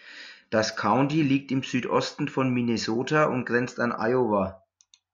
Das County liegt im Südosten von Minnesota und grenzt an Iowa.